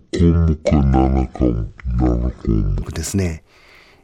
項目か 7, か7項目ですね。